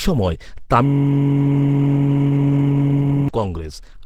সময় তামিলনাড়ুর কংগ্রেস